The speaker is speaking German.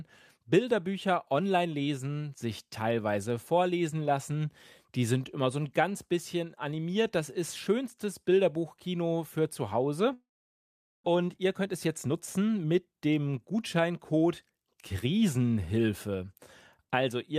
Bilderbücher online lesen, sich teilweise vorlesen lassen. Die sind immer so ein ganz bisschen animiert. Das ist schönstes Bilderbuchkino für zu Hause. Und ihr könnt es jetzt nutzen mit dem Gutscheincode Krisenhilfe. Also ihr